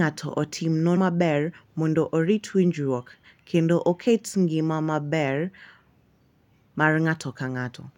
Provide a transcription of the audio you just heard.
ng’ato otim nonro maber mondo orit winjruok kendo oket ngima maber mar ng’ato ka ng’ato.